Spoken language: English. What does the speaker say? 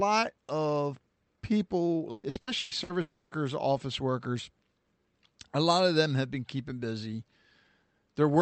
lot of people, especially service workers, office workers, a lot of them have been keeping busy. They're